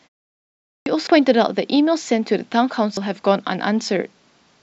also pointed out that emails sent to the Town Council have gone unanswered